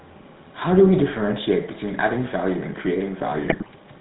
how do we differentiate between adding value and creating value